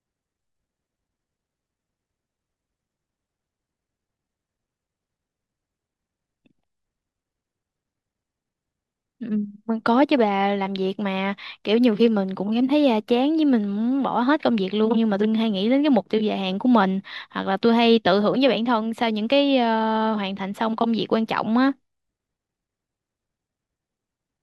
Ừ, mình có chứ bà làm việc mà kiểu nhiều khi mình cũng cảm thấy à, chán với mình muốn bỏ hết công việc luôn nhưng mà tôi hay nghĩ đến cái mục tiêu dài hạn của mình hoặc là tôi hay tự thưởng cho bản thân sau những cái ờ, hoàn thành xong công việc quan trọng á